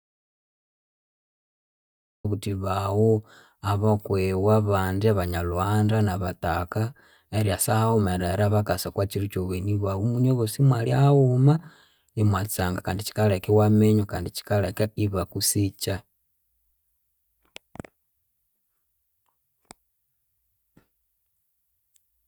babuthi bawu, abokwiwe abandi, abanya lhughanda nabataka eryasa haghumerere bakasa okwakyiru kyobugheni bwabu imwimwa inywebosi imwalira haghuma imwatsanga. Kandi kaleka iwaminywa kandi kyikaleka ibakusikya